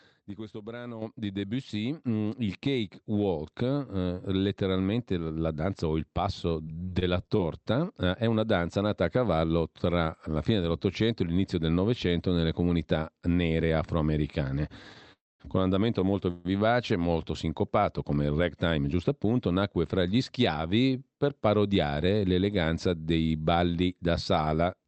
di questo brano di Debussy, mm, il cake walk, eh, letteralmente la danza o il passo della torta, eh, è una danza nata a cavallo tra la fine dell'Ottocento e l'inizio del Novecento nelle comunità nere afroamericane. Con andamento molto vivace, molto sincopato, come il ragtime giusto appunto, nacque fra gli schiavi per parodiare l'eleganza dei balli da sala